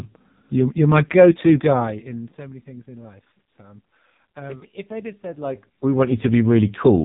You're, you're my go to guy in so many things in life, Sam. Um, if, if they have said, like, we want you to be really cool,